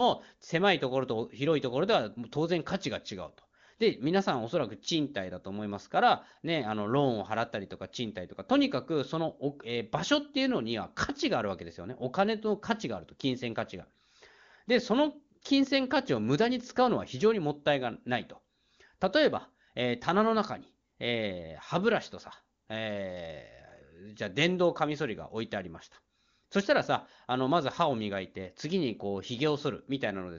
も、狭いところと広いところでは当然価値が違うと。で、皆さんおそらく賃貸だと思いますから、ね、あの、ローンを払ったりとか賃貸とか、とにかくその、えー、場所っていうのには価値があるわけですよね。お金と価値があると、金銭価値が。で、その金銭価値を無駄に使うのは非常にもったいがないと。例えば、えー、棚の中に、えー、歯ブラシとさ、えー、じゃあ電動カミソリが置いてありました。そしたらさ、あの、まず歯を磨いて、次にこう、髭を剃るみたいなので